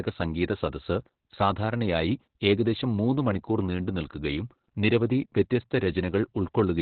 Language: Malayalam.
സംഗീത സദസ്സ് സാധാരണയായി ഏകദേശം മൂന്ന് മണിക്കൂർ നീണ്ടുനിൽക്കുകയും നിരവധി വ്യത്യസ്ത രചനകൾ ഉൾക്കൊള്ളുകയും